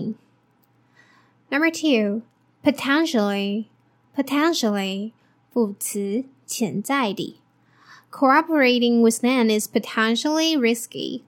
瘾。Number two, potentially, potentially Cooperating with them is potentially risky.